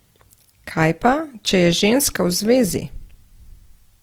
Kaj pa, če je ženska v zvezi?